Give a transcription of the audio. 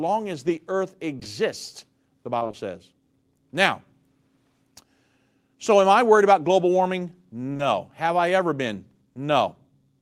long as the earth exists, the Bible says. Now, so am I worried about global warming? No. Have I ever been? No.